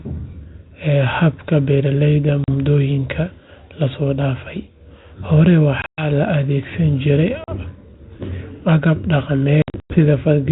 ahabka baralayda mudoyinka la sodafay, hore wax la adagsani jira, cagab daqamad side